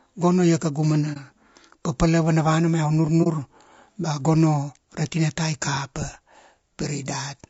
Gono ia kaugu mana papala vana vana ma iau nurnur ba gono ra tinata i kapa, pire dat.